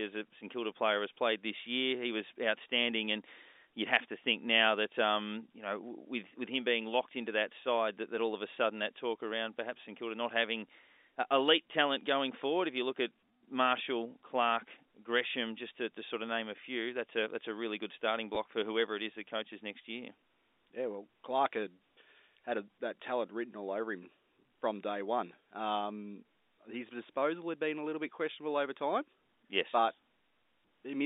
as a St Kilda player has played this year. He was outstanding and you'd have to think now that um, you know with with him being locked into that side that, that all of a sudden that talk around perhaps St Kilda not having uh, elite talent going forward. If you look at Marshall, Clark, Gresham, just to, to sort of name a few. That's a that's a really good starting block for whoever it is that coaches next year. Yeah, well, Clark had had a, that talent written all over him from day one. Um, his disposal had been a little bit questionable over time. Yes, but he,